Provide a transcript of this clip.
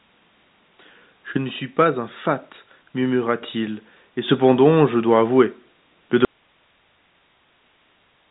Je ne suis pas un fat, murmura-t-il, et cependant je dois avouer … Le